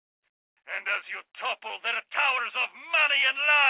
And as you topple their towers of money and lies,